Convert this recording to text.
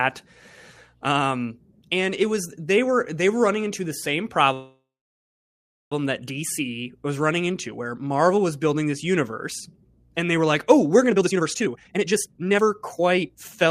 that. Um, and it was they were they were running into the same problem that DC was running into where Marvel was building this universe and they were like, "Oh, we're going to build this universe too." And it just never quite felt